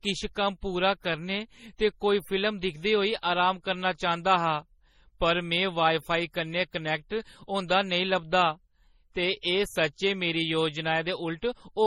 किश कम्म पूरा करने ते कोई फिल्म दिखदे होई अराम करना चांह्‌दा हा, पर में वाईफाई कन्नै कनैक्ट होंदा नेईं लभदा, ते एह् सच्चैं मेरी योजनाएं दे उल्ट होआ